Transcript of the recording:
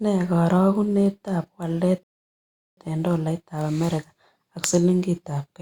Nee karogunetap walet eng' tolaitap amerika ak silingitap